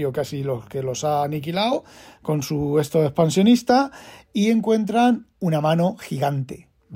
casi los que los ha aniquilado con su esto expansionista, y encuentran una mano gigante,